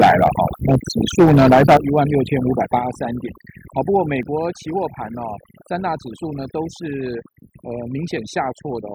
来了哈。那指数呢来到一万六千五百八十三点。好，不过美国期货盘呢，三大指数呢都是呃明显下挫的